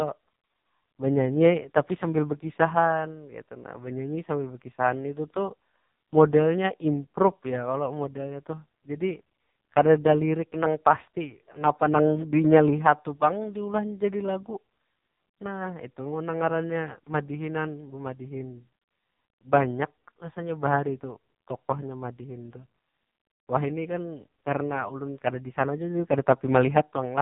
lo, benyanyi tapi sambil bekisahan kaytu nah. Benyanyi sambil bekisahan itu tu modelnya improve ya kalo? Modelnya tu. Jadi kadada lirik nang pasti napa nang dinya lihat tu pang diulahnya jadi lagu. Nah itu munnya ngarannya nag madihinan, bemadihin. Banyak rasanya baharitu tokohnya madihin tuh. Wahini kan karena ulun kada di sana jua kada tapi melihat pang